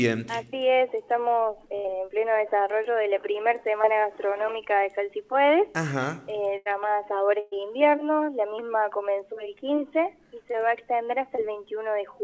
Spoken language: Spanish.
bien. Así es, estamos eh, en pleno desarrollo de la primera semana gastronómica de Sal llamada eh, Sabores de Invierno. La misma comenzó el 15 y se va a extender hasta el 21 de